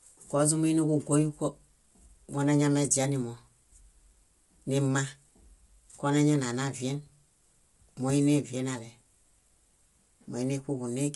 kóźumuiniġugoyũko. Monañameźianimo nima, konañananavien, moinievienale. Moinikuġune